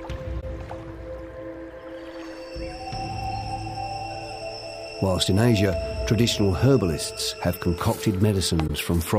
whilst in Asia, traditional herbalists have concocted medicines from